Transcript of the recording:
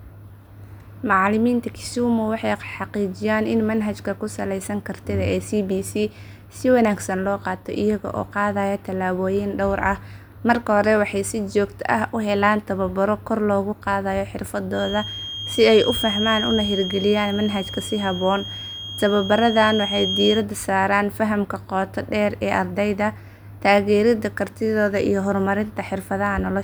Macallimiinta Kisumu waxay xaqiijiyaan in manhajka ku saleysan kartida ee CBC si wanaagsan loo qaato iyaga oo qaadaya tallaabooyin dhowr ah. Marka hore, waxay si joogto ah u helaan tababaro kor loogu qaadayo xirfadooda si ay u fahmaan una hirgeliyaan manhajka si habboon. Tababaradan waxay diiradda saaraan fahamka qoto dheer ee ardayda, taageeridda kartidooda iyo horumarinta xirfadaha nolosha.